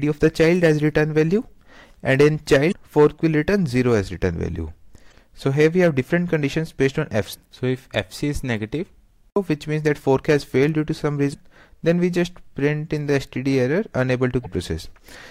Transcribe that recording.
of the child as return value and in child, fork will return 0 as return value. So here we have different conditions based on FC. So if FC is negative, which means that fork has failed due to some reason, then we just print in the std error unable to process.